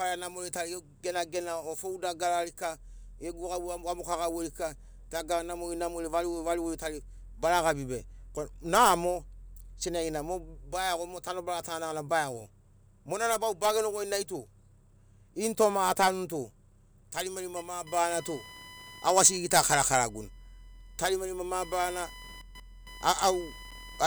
namori tari ḡegu genagena o fou dagarari kika ḡegu vamoka ḡauveiri kika dagara namori namori variḡuri variḡuri tari bara ḡabi be namo senaḡina mo baiaḡo mo tanobara ta ḡana- ḡana baiaḡo monana vau baḡenoḡoini nai tu initoma atanuni tu tarimarima mabarana tu au asi ḡiḡitakarakaraguni tarimarima mabarana a- au